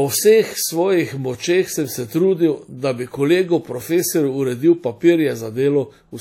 vseh svojih močeh sem se trudil, da bi kolegu profesorju uredil papirje za delo v